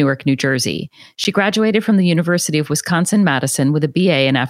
Newark, New Jersey. She graduated from the University of Wisconsin Madison with a BA in